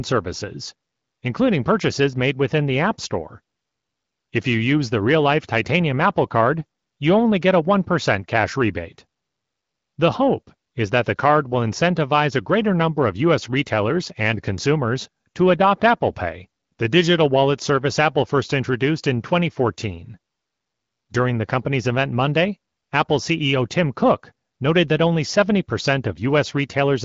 services including purchases made within the App Store. If you use the Real Life Titanium Apple Card, you only get a 1% cash rebate. The hope is that the card will incentivize a greater number of U.S. retailers and consumers to adopt Apple Pay, the digital wallet service Apple first introduced in 2014. During the company's event Monday, Apple CEO Tim Cook noted that only 70% of U.S. retailers